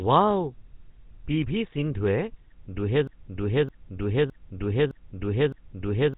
Wow, P V. সিন্ধুৱে ২০২০ৰ